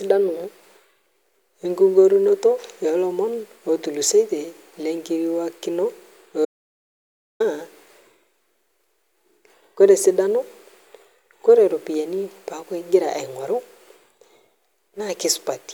esidano ekingorunoto oo lomon oo tulusoitie lenkiriwakino oo naa koree esidano ore ropiyiani peeaku ingira aingoru naa kesupati,